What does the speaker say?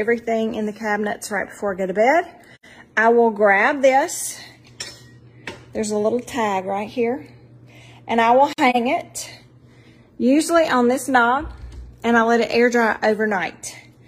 everything in the cabinets right before I go to bed. I will grab this. There's a little tag right here. And I will hang it, usually on this knob, and I let it air dry overnight.